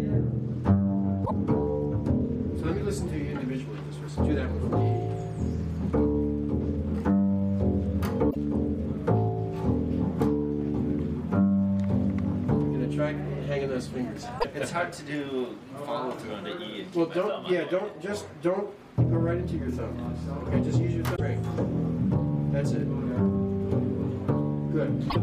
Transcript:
it's hard to do follow through on the E. And well, don't yeah, don't just don't go right into your thumb. Okay, just use your thumb string. That's it. Good.